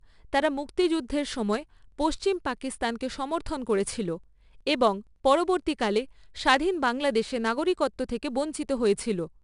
তারা মুক্তিযুদ্ধের সময় পশ্চিম পাকিস্তানকে সমর্থন করেছিল এবং পরবর্তীকালে স্বাধীন বাংলাদেশে নাগরিকত্ব থেকে বঞ্চিত হয়েছিল।